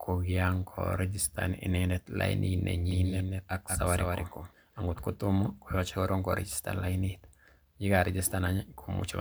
ko kiran korejistan inendet lainit nenyinet ak Safaricom. Angot ko tomo koyoche korong korejistan lainit, ye karijistan any ii komuche